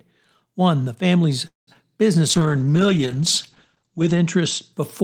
One, the family's business earned millions with interest